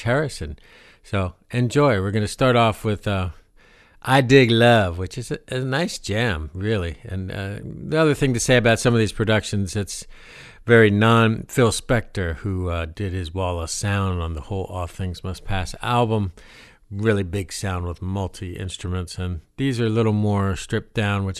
Harrison. So enjoy. We're gonna start off with. Uh, I Dig Love, which is a, a nice jam, really. And uh, the other thing to say about some of these productions, it's very non Phil Spector, who uh, did his wall of sound on the whole All Things Must Pass album. Really big sound with multi instruments, and these are a little more stripped down, which